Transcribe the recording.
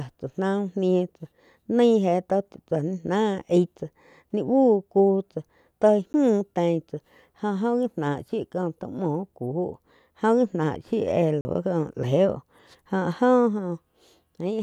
tsá náh úh ni tsá nain éh to chá tsá. Ni náh aih tsáh ní uh kú tsáh toi müh tein tsá jó gi náh shiu có taum muoh úh ku jó gi náh shiu éh lau leu joh áh joh óh